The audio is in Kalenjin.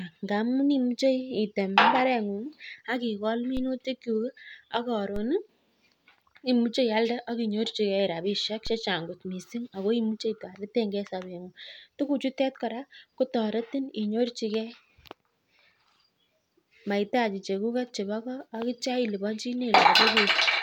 ngamun imuche item imbarengung ak ikol minutik kuku kii ak koruni imuche ialde ak inyorchigee rabishek chechang kot missing ako imuche itoretengee en sobengug. Tukuk chutet koraa kotoretin inyorchigee maitachi chekuket chebo koo ak ityo iliponchine Lokok kuk